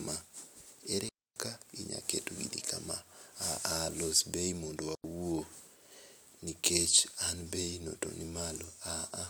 ere kaka inya keto gini kama, aaah, los bei mondo wawuo nikech an be i no toni malo, aaah,